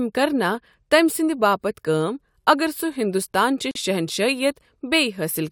كرنا تٔمۍ سٕنٛدِ باپت كٲم اگر سہ ہندوستانٕچہِ شہنشٲہیت بیٚیہ حٲصِل